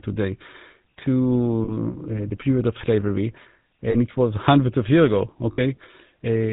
today to uh, the period of slavery, and it was hundreds of years ago. Okay, uh,